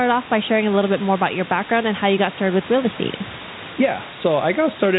off by sharing a little bit more about your background and how you got started with real estate? Yeah. So, I got started